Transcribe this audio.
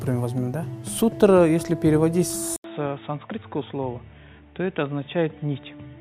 например, возьмем, да? Сутра, если переводить с э, санскритского слова, то это означает нить.